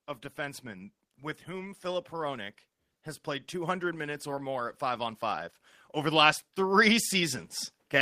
of defensemen with whom Filip Hronek has played 200 minutes or more at 5 on 5 over the last three seasons. Okay.